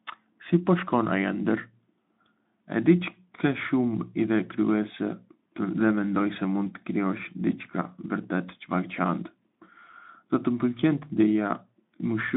si po shkon ai ëndërr? E di çë ke shumë ide krijuese dhe mendoj se mund të krijosh diçka vërtet të veçantë. Do të më pëlqente të dija më